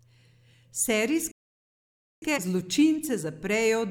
Serijske zločince zaprejo